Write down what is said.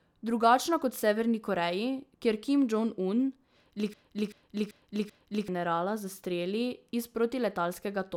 Drugačna kot v Severni Koreji, kjer Kim Džong Un generala s streli iz protiletalskega